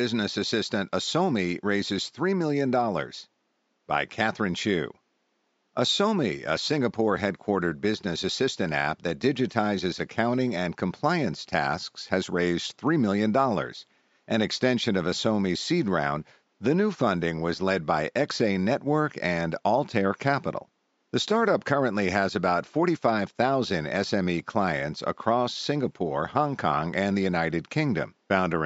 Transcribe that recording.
business assistant Osome raises $3 million by Catherine Shu. Osome, a Singapore headquartered business assistant app that digitizes accounting and compliance tasks, has raised $3 million. An extension of Osome's seed round, the new funding was led by XA Network and Altair Capital. The startup currently has about 45,000 SME clients across Singapore, Hong Kong, and the United Kingdom, founder